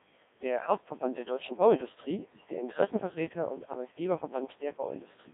Der Hauptverband der Deutschen Bauindustrie ist der Interessenvertreter und Arbeitgeberverband der Bauindustrie.